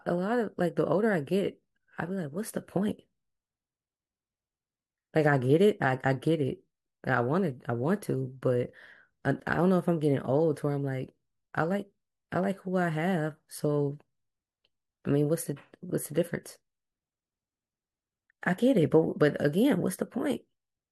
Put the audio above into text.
a lot of like the older I get, I be like, what's the point? Like I get it. I I get it. I want it. I want to, but I, I don't know if I'm getting old to where I'm like, I like I like who I have. So I mean, what's the what's the difference? I get it, but but again, what's the point?